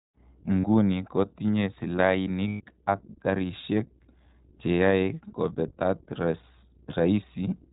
Iguni kotinye silahinik ak garishek ,cheyae kopetat rahisi